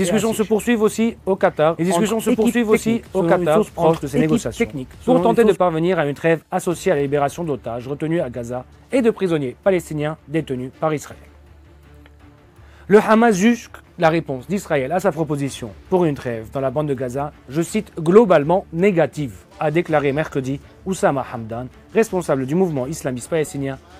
et assiégé. Les discussions se poursuivent aussi au Qatar entre équipes techniques, selon une source proche de ces négociations, pour tenter de parvenir à une trêve associée à la libération d'otages retenus à Gaza et de prisonniers palestiniens détenus par Israël. Le Hamas juge la réponse d'Israël à sa proposition pour une trêve dans la bande de Gaza, je cite, globalement négative, a déclaré mercredi Oussama Hamdan, responsable du mouvement islamiste palestinien